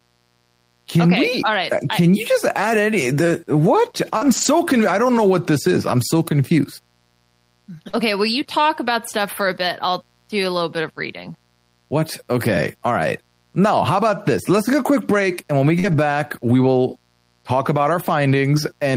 Can okay, we? All right. Uh, can I, you just add any the what? I'm so confused. I don't know what this is. I'm so confused. Okay. Well, you talk about stuff for a bit. I'll do a little bit of reading. What? Okay. All right. No. How about this? Let's take a quick break, and when we get back, we will talk about our findings and